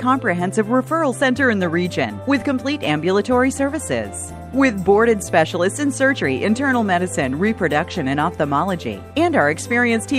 comprehensive referral center in the region with complete ambulatory services. With boarded specialists in surgery, internal medicine, reproduction, and ophthalmology, and our experienced team